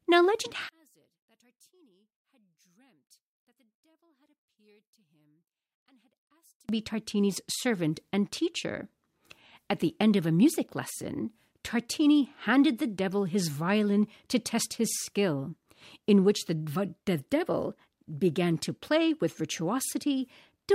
Now, legend has it that Tartini had dreamt that the devil had appeared to him and had asked to be Tartini's servant and teacher. At the end of a music lesson, Tartini handed the devil his violin to test his skill in which the, the devil began to play with virtuosity,